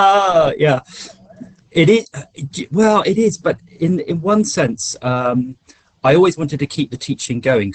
ah yeah. It is well, it is, but in in one sense, um, I always wanted to keep the teaching going